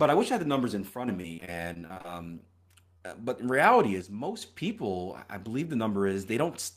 but i wish i had the numbers in front of me and um, but in reality is most people i believe the number is they don't stay